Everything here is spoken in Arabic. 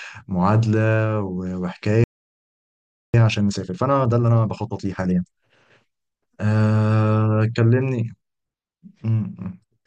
معادلة و- وحكاية عشان نسافر فأنا ده اللي أنا بخطط ليه حاليا أه كلمني م- م.